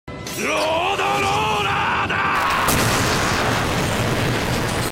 No!